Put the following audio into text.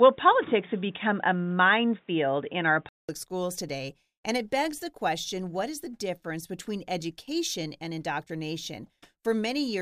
Well, politics have become a minefield in our public schools today, and it begs the question what is the difference between education and indoctrination? For many years,